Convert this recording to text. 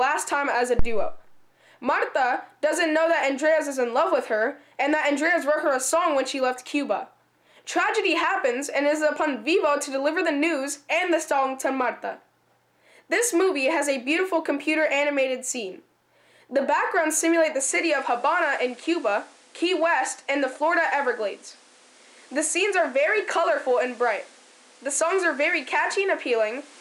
last time as a duo. Marta doesn't know that Andreas is in love with her and that Andreas wrote her a song when she left Cuba. Tragedy happens and it is upon Vivo to deliver the news and the song to Marta. This movie has a beautiful computer animated scene. The backgrounds simulate the city of Habana in Cuba, Key West, and the Florida Everglades. The scenes are very colorful and bright. The songs are very catchy and appealing,